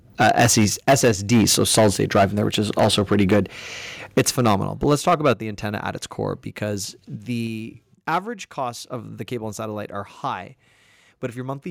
uh, SSD, so solid state drive in there, which is also pretty good. It's phenomenal. But let's talk about the antenna at its core because the average costs of the cable and satellite are high. But if your monthly